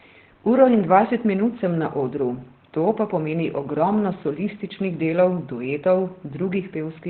Uro in dvajset minut sem na odru, to pa pomeni ogromno solističnih delov, duetov, drugih pevskih